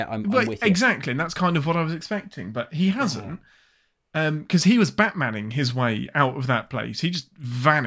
I'm, but I'm with you. Exactly, and that's kind of what I was expecting, but he uh-huh. hasn't. Because um, he was Batmaning his way out of that place. He just vanished,